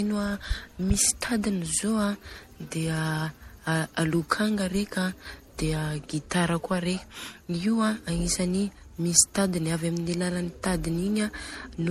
misy tadiny zô an de a lokanga reka an, de a gitara kôa reka, io agnisany misy tadidiny, avy amin'ny alalan'ny tadiny igny an